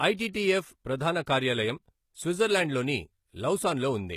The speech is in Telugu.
ఐటిటిఎఫ్ ప్రధాన కార్యాలయం స్విట్జర్లాండ్లోని లౌసాన్లో ఉంది.